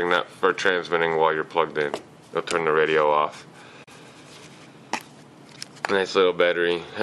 not for transmitting while you're plugged in. It'll turn the radio off. Nice little battery.